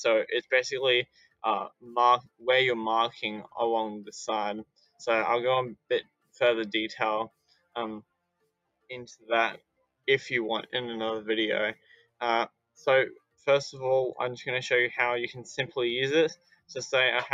so it's basically uh, mark where you're marking along the side. So I'll go on a bit further detail um, into that if you want in another video. Uh, so first of all, I'm just going to show you how you can simply use it. So say I